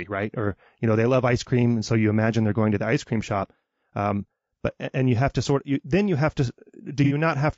right? Or you know they love ice cream, and so you imagine they're going to the ice cream shop. Um, but and you have to sort you, then you have to do you not have